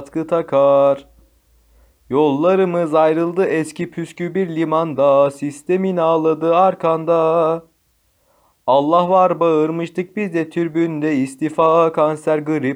atkı takar. Yollarımız ayrıldı eski püskü bir limanda, sistemin ağladı arkanda. Allah var bağırmıştık biz de türbünde istifa, kanser grip